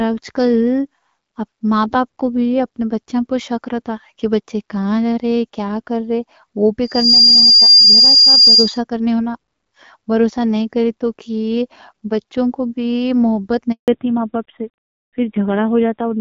آج کل ماں باپ کو بھی اپنے بچیاں پہ شک رہتا، کہ بچے کہاں جا رہے، کیا کر رہے، وہ بھی کرنے نہیں ہوتا۔ ذرا سا بھروسہ کرنے ہونا، بھروسہ نہیں کریں تو بچوں کو بھی محبت رہتی ماں باپ سے، پھر جھگڑا ہو جاتا ان